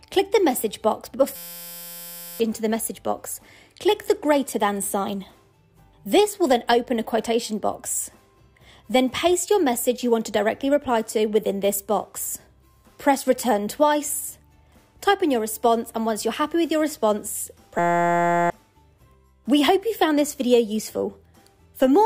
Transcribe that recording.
click the message box, but before into the message box, click the greater than sign. This will then open a quotation box. Then paste your message you want to directly reply to within this box. Press return twice, type in your response, and once you're happy with your response, press We hope you found this video useful. For more